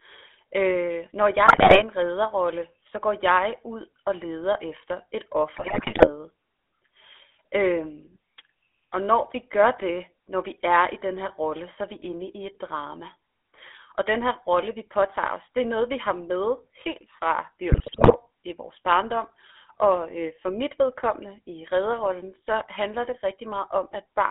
Øh, når jeg er i en redderrolle, så går jeg ud og leder efter et offer, jeg kan redde. Øh, og når vi gør det, når vi er i den her rolle, så er vi inde i et drama. Og den her rolle, vi påtager os, det er noget, vi har med helt fra vi var små i vores barndom. Og øh, for mit vedkommende i redderrollen, så handler det rigtig meget om, at